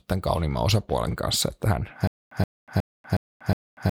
tämän kauniimman osapuolen kanssa, että hän, hän